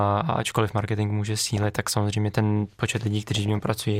A ačkoliv marketing může sílit, tak samozřejmě ten počet lidí, kteří v něm pracují, je